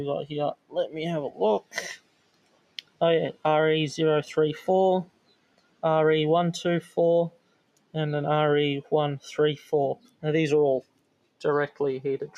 we got here? Let me have a look yeah, RE034, RE124 and an RE134. Now these are all directly heated